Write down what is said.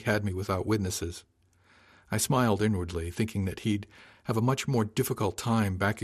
had me without witnesses. I smiled inwardly, thinking that he'd have a much more difficult time backing